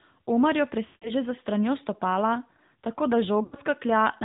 Omar jo prestreže s stranjo stopala, tako da žoga odskaklja